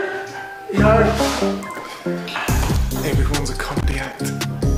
no? No? Everyone's a comedy act.